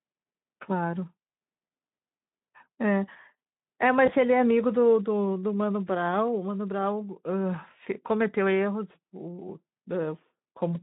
claro, é. É, mas se ele é amigo do, do, do Mano Brown, o Mano Brown ah, fe- cometeu erros, o- ah, como